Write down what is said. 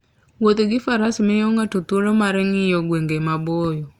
Wuoth gi faras miyo ng'ato thuolo mar ng'iyo gwenge maboyo.